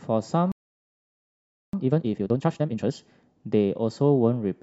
for some even if you don't charge them interest they also won't repay